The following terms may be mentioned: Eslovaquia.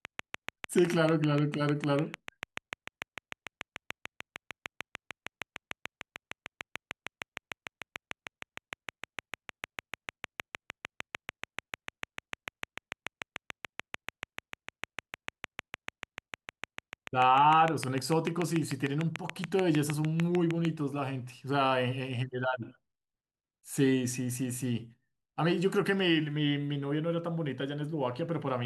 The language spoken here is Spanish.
Sí, claro, claro, claro, claro. Claro, son exóticos y si tienen un poquito de belleza son muy bonitos la gente, o sea, en, en general. Sí, sí, sí, sí. A mí yo creo que mi, mi, mi novia no era tan bonita allá en Eslovaquia, pero para mí